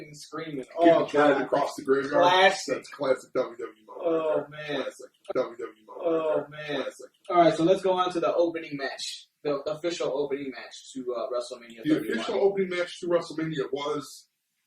and screaming. Oh, God. across the graveyard. Classic. That's classic WWE moment. Oh right man! Classic. All right, so let's go on to the opening match the, official opening match to uh, WrestleMania. The 31. official opening match to WrestleMania was